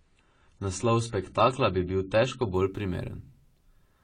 Naslov spektakla bi bil težko bolj primeren.